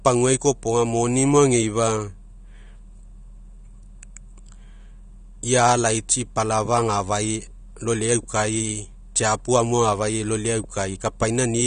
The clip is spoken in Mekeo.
pagua kopoga moni mo ageifa ia latsi palafa agafai loliai agaukai tsiapu amu afai loliai aukai, kapaina ani'i